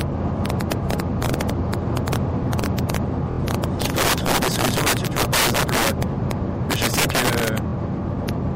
il faut juste trouver des solutions là-dessus. Tu vois, par exemple, euh, je sais que